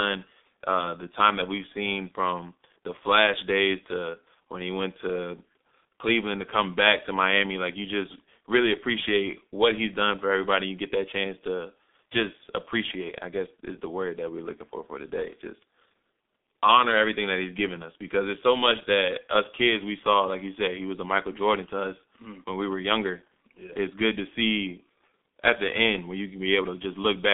done, uh, the time that we've seen from the flash days to when he went to Cleveland to come back to Miami. Like you just really appreciate what he's done for everybody. You get that chance to just appreciate. I guess is the word that we're looking for for today. Just honor everything that he's given us because it's so much that us kids we saw like you said he was a Michael Jordan to us hmm. when we were younger. Yeah. It's good to see at the end when you can be able to just look back